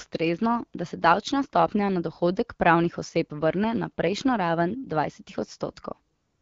ustrezno, da se davčna stopnja na dohodek pravnih oseb vrne na prejšnjo raven dvajsetih odstotkov.